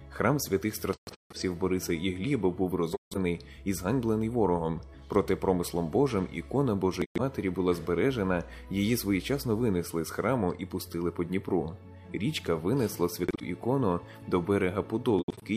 Храм святих Страстотерпців Бориса і Гліба був розорений і зганьблений ворогом, проте промислом Божим ікона Божої Матері була збережена, її своєчасно винесли з храму і пустили по Дніпру. Річка винесла святу ікону до берега Подолу в